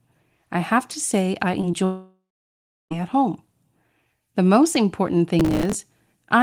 I have to say, I enjoy at home. The most important thing is, I